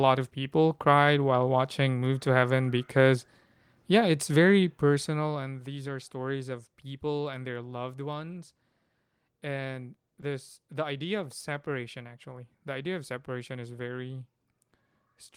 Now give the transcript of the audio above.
lot of people cried while watching Move to Heaven because yeah, it's very personal and these are stories of people and their loved ones. And this the idea of separation actually. The idea of separation is very